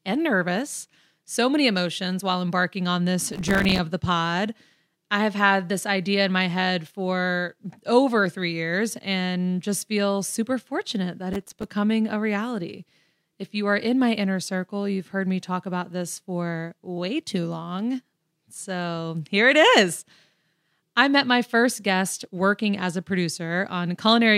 and nervous. So many emotions while embarking on this journey of the pod. I have had this idea in my head for over three years and just feel super fortunate that it's becoming a reality. If you are in my inner circle, you've heard me talk about this for way too long. So here it is. I met my first guest working as a producer on culinary